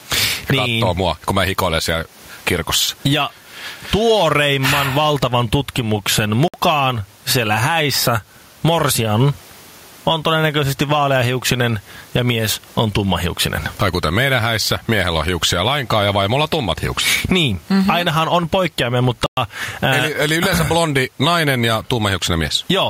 ja niin. katsoo mua, kun mä hikoilen siellä kirkossa. Ja tuoreimman valtavan tutkimuksen mukaan siellä häissä Morsian on todennäköisesti vaaleahiuksinen ja mies on tummahiuksinen. Tai kuten meidän häissä, miehellä on hiuksia lainkaan ja vaimolla tummat hiukset. Niin, mm-hmm. ainahan on poikkeamia, mutta... Ää... Eli, eli yleensä blondi nainen ja tummahiuksinen mies. Joo.